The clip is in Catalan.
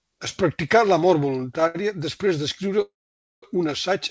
Es practicà la mort voluntària després d'escriure un assaig